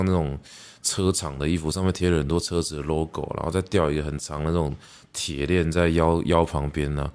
那种车厂的衣服，上面贴了很多车子的 logo，然后再吊一个很长的那种铁链在腰腰旁边呢，